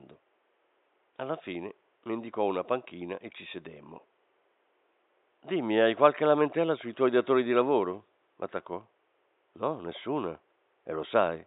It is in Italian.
Alla fine mi indicò una panchina e ci sedemmo. Dimmi, hai qualche lamentela sui tuoi datori di lavoro? attaccò. No, nessuna. E lo sai.